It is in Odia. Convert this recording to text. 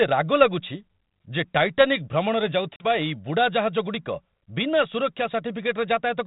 ରାଗ ଲାଗୁଛି ଯେ ଟାଇଟାନିକ୍ ଭ୍ରମଣରେ ଯାଉଥିବା ଏଇ ବୁଡ଼ାଜାହାଜଗୁଡ଼ିକ ବିନା ସୁରକ୍ଷା ସାର୍ଟିଫିକେଟରେ ଯାତାୟାତ